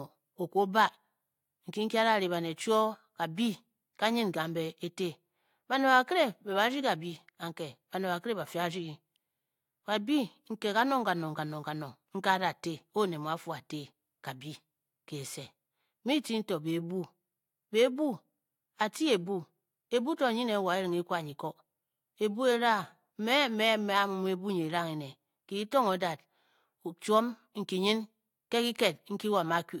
o o kwu o ba, nki nki a da ri baned chwoo kabyi kanyin kambe e ting baned bakire mbe ba rdying kabyi anke baned bakire ba fii ba rdyi, kabyi nke kanong kanong kanong kanong nke a da te, a oned mu a fu a te kabyi kese bi mu ting to bi ibu, biibu. a ti ebu, ebu to nyi nen wa erenghe ekwa nyi ko, ebu e rang, mmee, mmee, mme amu nyi ebu nyi erang ene ki tongh o that chiom nki nyin ke kiked nki wo amu a kyu